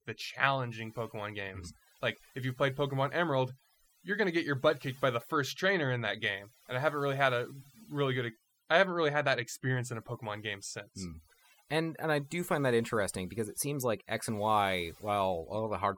the challenging Pokemon games. Mm-hmm. Like if you've played Pokemon Emerald, you're going to get your butt kicked by the first trainer in that game. And I haven't really had a really good I haven't really had that experience in a Pokemon game since. Mm. And and I do find that interesting because it seems like X and Y, while all the hardcore